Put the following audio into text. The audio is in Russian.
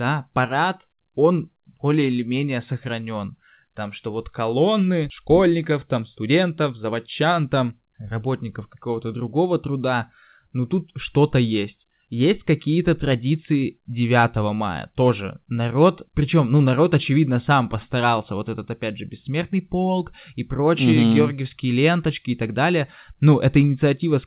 да, парад, он более или менее сохранен. Там, что вот колонны школьников, там, студентов, заводчан, там, работников какого-то другого труда, ну тут что-то есть. Есть какие-то традиции 9 мая тоже. Народ, причем, ну, народ, очевидно, сам постарался. Вот этот, опять же, бессмертный полк и прочие mm-hmm. георгиевские ленточки и так далее. Ну, это инициатива